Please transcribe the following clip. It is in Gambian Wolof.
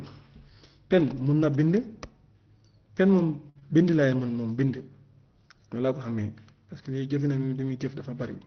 pen mun na bind, pen moom bind lay mun moom bind noonu laa ko xamee parce que day jëfinam yi li muy jëf dafa bëri